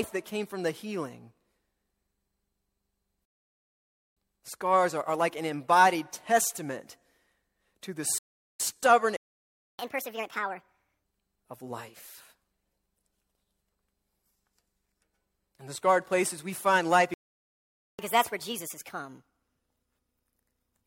that came from the healing. Scars are, are like an embodied testament to the stubborn and perseverant power of life. In the scarred places, we find life because that's where Jesus has come.